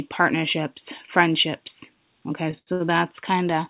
partnerships friendships okay so that's kind of